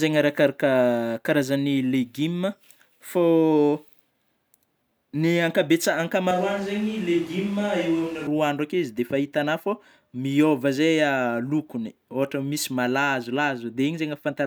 zeigny arakaraka karazagny legioma, fô ny ankabetsahany ankamaroagny zany, legioma eo amin'ny rôa andro akeo izy dia efa hitanao fô, miôva zay lokony, ohatra misy malazolazo de igny zeigny ahafantaragnao